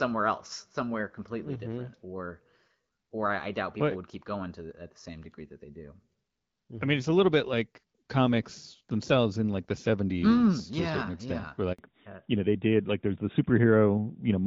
somewhere else somewhere completely mm-hmm. different or or I, I doubt people but, would keep going to the, at the same degree that they do. I mean, it's a little bit like comics themselves in like the 70s mm, to yeah, a certain extent yeah. where like you know they did like there's the superhero you know